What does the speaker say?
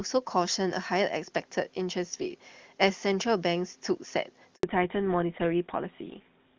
also cautioned of higher expected interest rates as central banks took set to tighten monetary policy